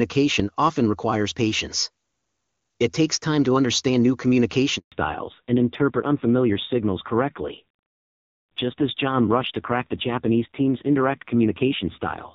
communication often requires patience. It takes time to understand new communication styles and interpret unfamiliar signals correctly. Just as John rushed to crack the Japanese team's indirect communication style,